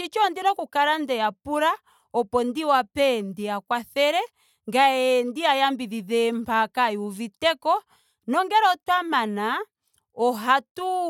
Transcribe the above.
ondina oku kala ndeya pula opo ndi wape ndiya kwathele ngame ndiya yambidhidhe mpoka kaaya uviteko. Nongele otwa mana. ohatu